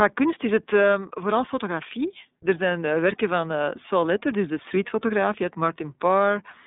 kunst is het ehm, vooral fotografie. Er zijn eh, werken van eh, Saul Letter, dus de streetfotograaf. Je hebt Martin Parr.